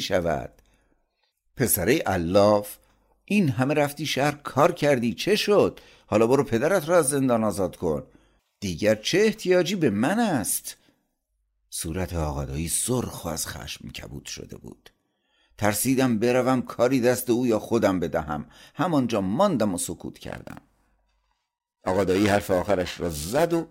شود پسره الاف این همه رفتی شهر کار کردی چه شد حالا برو پدرت را از زندان آزاد کن دیگر چه احتیاجی به من است صورت آقادایی سرخ و از خشم کبود شده بود ترسیدم بروم کاری دست او یا خودم بدهم همانجا ماندم و سکوت کردم دایی حرف آخرش را زد و